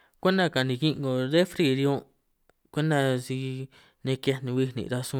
Kwenta kanikin' 'ngo refri riñun' kwenta si neke'hiaj nuhuij nin' rasun